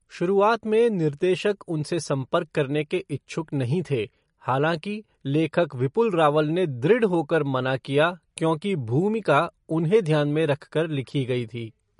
शुरुआत में निर्देशक उनसे संपर्क करने के इच्छुक नहीं थे, हालाँकि, लेखक विपुल रावल ने दृढ़ होकर मना किया क्योंकि भूमिका उन्हें ध्यान में रखकर लिखी गई थी।